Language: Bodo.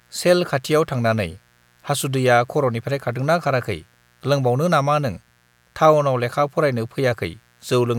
सेल खाथियाव थांनानै हासुदैया खरनिफ्राय खारदोंना खाराखै लोंबावनो नामा नों थावनाव लेखा फरायनो फैयाखै जौ